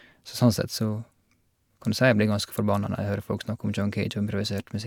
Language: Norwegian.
Så sånn sett så kan du si jeg blir ganske forbanna når jeg hører folk snakke om John Cage og improvisert